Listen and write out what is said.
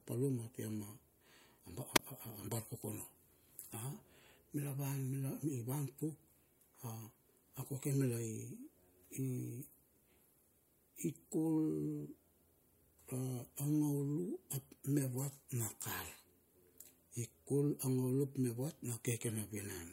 papulum atia ma a a bar kokono ya mila wan mila wan tuk a koke mila i i i kul a ngaulu ap me vat na kar. I kul a ngaulu ap me vat na keke na vtnan,